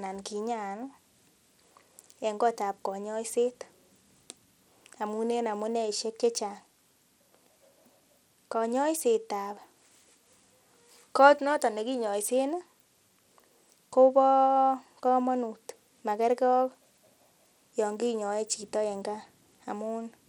anan kinyaan ih en kotab konyoiset amun en amuneisiek chechang konyoiset ab kot noton nekinyoisen kobo komonut makergee ak yon kinyoe chito en gaa amun